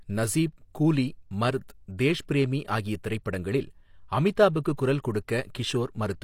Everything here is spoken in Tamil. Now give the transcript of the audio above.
நஸீப், கூலி, மர்த், தேஷ் பிரேமி ஆகிய திரைப்படங்களில் அமிதாப்புக்குக் குரல் கொடுக்க கிஷோர்